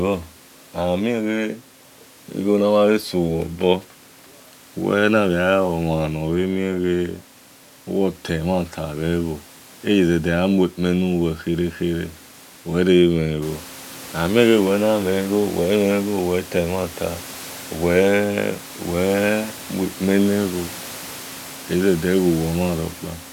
ghe igho whe an uwe obor amienghe uwe ote mhanta bhe-bho ezede amukpen nuwe whe-re khere amien uwe mhen igho uwe temhanta uwe muekpe ne bho